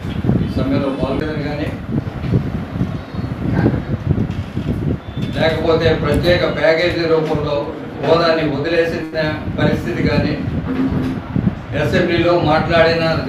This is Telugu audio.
ఈ సమ్మెలో పాల్గొనరు కానీ లేకపోతే ప్రత్యేక ప్యాకేజీ రూపంలో హోదాన్ని వదిలేసిన పరిస్థితి కానీ అసెంబ్లీలో మాట్లాడిన